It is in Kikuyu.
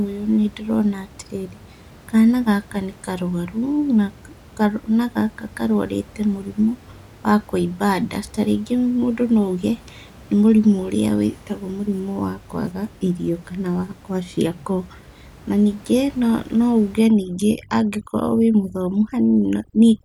ũyũ nĩ ndĩrona atĩrĩrĩ kana gaka nĩ karwaru na kana gaka karwarĩte mũrimũ wa kũimba nda. Tarĩngĩ mũndũ no auge nĩ mũrimũ ũria wĩtagwo wa kwaga irio kana wa kwaciakoo, na ningĩ no uge ningĩ angĩkorwo wĩ mũthomu hanini, niĩ